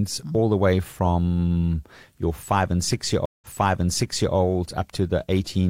mm-hmm. all the way from your five and six year olds up to the 18